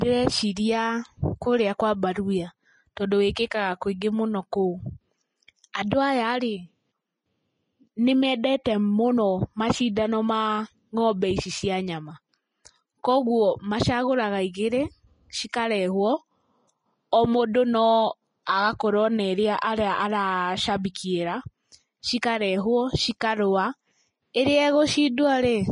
ndĩreciria kũrĩa kwa mbaruhia, tondũ wĩkĩkaga kaingĩ kũu. Andũ aya nĩmendete mũno macindano ma ng'ombe ici cia nyama, koguo macagũraga igĩrĩ ikarehwo, o mũndũ agakorwo na ĩrĩa aracambikiĩra cikarehwo cikarũa, ĩrĩa ĩgũcindwo rĩ,